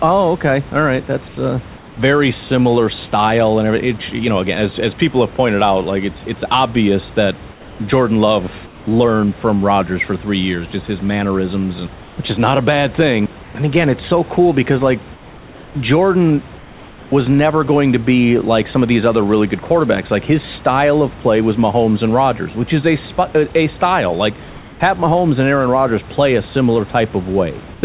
Oh, okay, all right, that's a uh, very similar style and it, you know, again, as as people have pointed out, like it's it's obvious that Jordan Love learned from Rodgers for three years, just his mannerisms, and, which is not a bad thing. And again, it's so cool because like Jordan was never going to be like some of these other really good quarterbacks. Like his style of play was Mahomes and Rodgers, which is a sp- uh, a style. Like Pat Mahomes and Aaron Rodgers play a similar type of way.